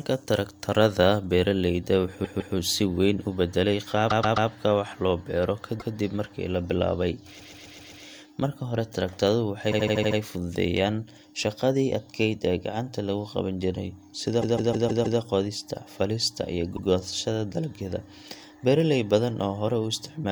taraktarrada beeraleyda wuxuu si weyn u beddelay qaabka wax loo beero kadib markii la bilaabay. Marka hore, taraktarradu waxay fududeeyeen shaqadii adkeyd ee gacanta lagu qaban jiray, sida qodista, falista, iyo goosashada dalagyada. Beeraley badan oo hore u isticmaali